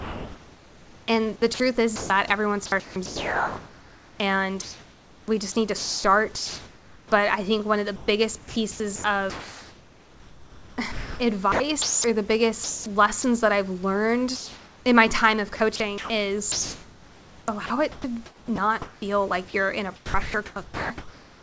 and the truth is, is that everyone starts from zero and we just need to start. But I think one of the biggest pieces of advice or the biggest lessons that I've learned in my time of coaching is allow it to not feel like you're in a pressure cooker.